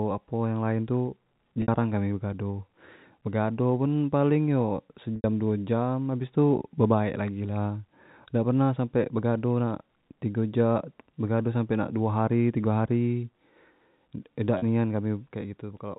yang lain tu jarang kami begadoh, begadoh tu pun paling yo se jamdu jam habis tu yo be baek tu lah, dak pernah sampe begadoh tigo jam, begadoh sampe nak duo hari tigo hari idak nian kami kek gitu kalau